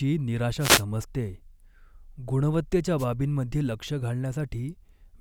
निराशा समजतेय, गुणवत्तेच्या बाबींमध्ये लक्ष घालण्यासाठी